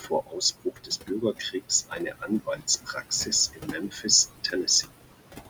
vor Ausbruch des Bürgerkriegs eine Anwaltspraxis in Memphis, Tennessee.